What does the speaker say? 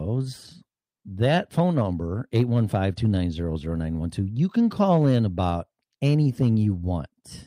shows, that phone number, 815 290 0912, you can call in about anything you want.